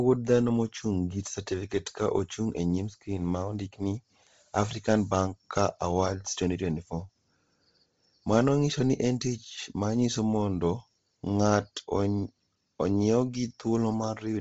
wuod dhano mochung gi certificate ka ochung e nyim screen ma ondik ni African Awards 2024. Mano nyiso ni en tich manyiso mondo ngat onyiew gi thuolo mar